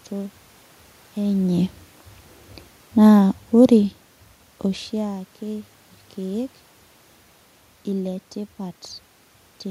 enye. Naa ore oshiake irkeek iletipat